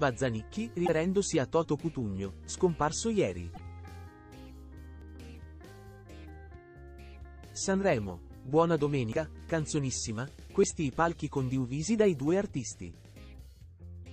Zanicchi riferendosi a Toto Cutugno, scomparso ieri. Sanremo, Buona domenica, canzonissima, questi i palchi condivisi dai due artisti.